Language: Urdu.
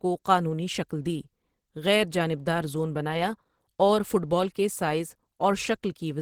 کو قانونی شکل دی، غیر جانبدار زون بنایا اور فٹ بال کے سائز اور شکل کی